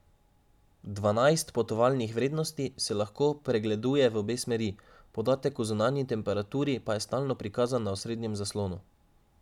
Dvanajst potovalnih vrednosti se lahko pregleduje v obe smeri, podatek o zunanji temperaturi pa je stalno prikazan na osrednjem zaslonu.